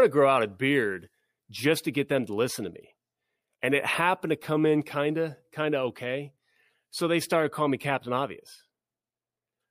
to grow out a beard just to get them to listen to me, and it happened to come in kind of kind of okay. So they started calling me Captain Obvious.